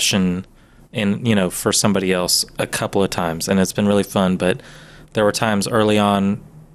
session in, you know, for somebody else a couple of times and it's been really fun. But there were times early on